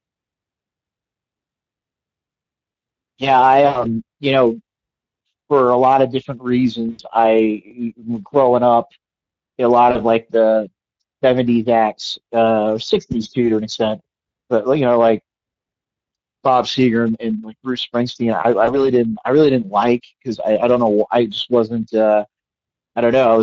Yeah, I um, you know, for a lot of different reasons, I growing up. a lot of like the 70s acts uh, or 60s too to an extent. But like, you know, like Bob Seger and, and like Bruce Springsteen, I, I didn't I really didn't like because I, I don't know I just wasn't uh, I don't know I was